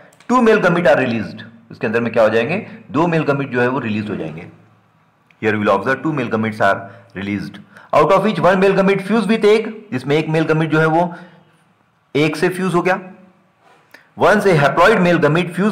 two male gamete are released उसके अंदर में क्या हो जाएंगे दो मेल गमिट जो है वो रिलीज हो जाएंगे here will observe two male gametes are released. Out of which one male gamete fuse with egg. जिसमें एक male gamete जो है वो एक से फ्यूज हो गया once a a male gamete fuse